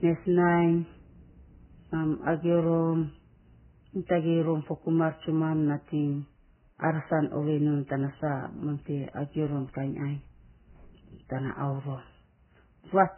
mes nainy mam agio rom, nyi tagei fo kumar tsumam nating arasan ovei non tana saa, mam te agio rom kainy ainy tana aurom. Ruat